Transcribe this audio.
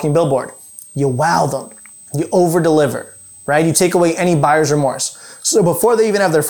billboard. You wow them, you over deliver, right? You take away any buyer's remorse. So before they even have their